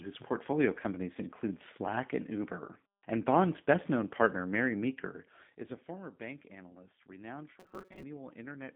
whose portfolio companies include Slack and Uber. And Bond's best known partner, Mary Meeker, is a former bank analyst renowned for her annual Internet